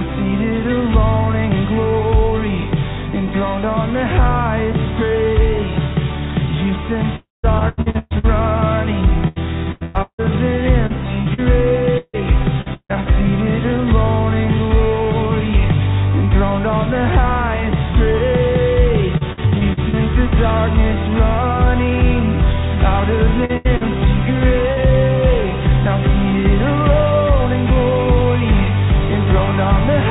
seated alone in glory Enthroned on the highest praise You sent darkness running